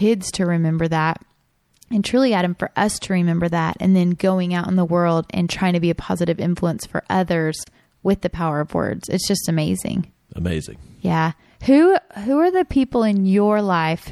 kids to remember that and truly, Adam, for us to remember that, and then going out in the world and trying to be a positive influence for others with the power of words. It's just amazing amazing. Yeah. Who who are the people in your life